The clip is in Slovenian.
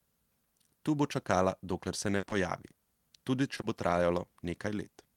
Tu bo čakala, dokler se ne pojavi, tudi če bo trajalo nekaj let.